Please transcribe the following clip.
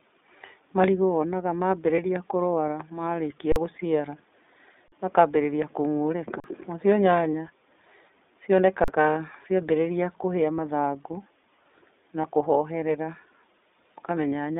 Marigũ wonaga mambĩrĩria kũrwara marĩkia gũciara makambĩrĩria kũngũrĩka nacio nyanya cionekaga ciambĩrĩrĩa kũhĩa mathangũ na kũhoherera ũkamenya